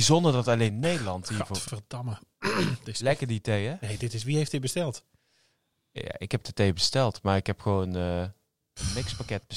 bijzonder dat alleen Nederland hier Gadverdamme. het Lekker die thee, hè? Nee, dit is... Wie heeft dit besteld? Ja, ik heb de thee besteld, maar ik heb gewoon eh, een mixpakket